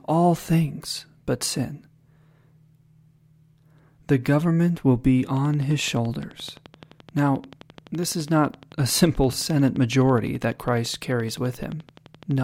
all things but sin the government will be on his shoulders. Now, this is not a simple Senate majority that Christ carries with him.